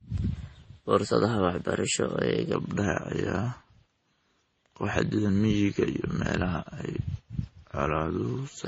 Fursadaha waxbarasho ee gabdhaha ayaa ku xaddidan miyiga iyo meelaha ay colaaduhu